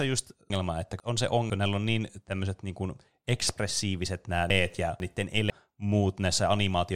just on se ongelma, että kun näillä on niin tämmöiset niin kuin ekspressiiviset nämä niiden eleet ja muut näissä